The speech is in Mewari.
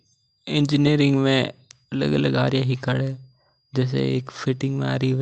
इंजीनियरिंग में आरिया हिकाड़े जैसे एक फिटिंग आरी हवे